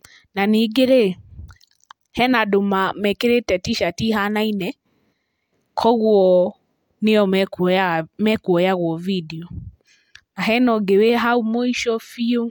Na ningĩ rĩ, hena andũ mekĩrĩte t-shirt ihanaine, koguo nĩo mekuoyagwo bindiũ. Hena ũngĩ wĩ hau mũico biũ,